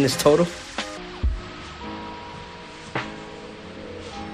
minutes total.